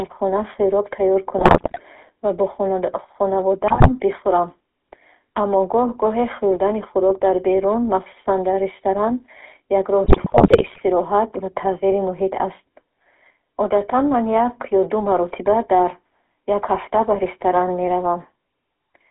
хона хӯрок тайёр кунам ва бо хонаводаам бихӯрам. Аммо гоҳ-гоҳе хӯрдани хӯрок дар берун, махсусан дар ресторан, як роҳи хуби истироҳат ва тағйири муҳит аст. Одатан, ман як ё ду маротиба дар як ҳафта ба ресторан меравам